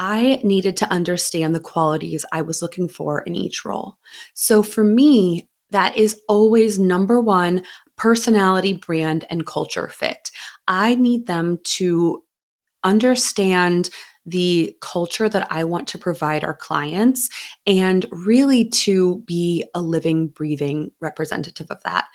I needed to understand the qualities I was looking for in each role. So for me, that is always number one personality, brand, and culture fit. I need them to understand the culture that I want to provide our clients and really to be a living, breathing representative of that.